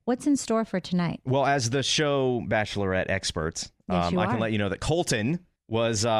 what's in store for tonight? Well, as the show Bachelorette experts, yes, um, I can let you know that Colton was uh,